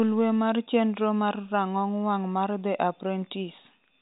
suluwe mar chenro mar rang'ong wang' mar "the apprentice".